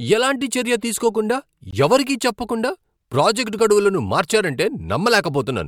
ఎలాంటి చర్య తీసుకోకుండా, ఎవరికీ చెప్పకుండా ప్రాజెక్ట్ గడువులను మార్చారంటే నమ్మలేకపోతున్నాను.